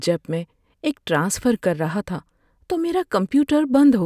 جب میں ایک ٹرانسفر کر رہا تھا تو میرا کمپیوٹر بند ہو